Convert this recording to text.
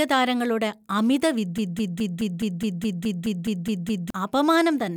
കായികതാരങ്ങളുടെ അമിതവിദ്വേഷവും, അപമാനം തന്നെ.